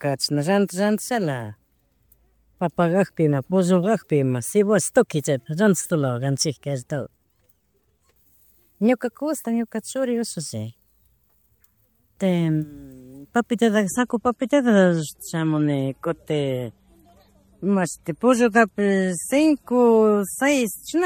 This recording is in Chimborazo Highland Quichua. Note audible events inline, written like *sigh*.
chishna randish randish shala *noise* papagakpi ima, pollogakpi ima cebollas tukuy chay randish solo ranchikka, kayratoka. Ñuka kusha, ñuka churi ushushi, *hesitation* kutin *hesitation* papitadaka saco papitata, shushtis samuni, kutin imashuti pollotapish cinco, seis,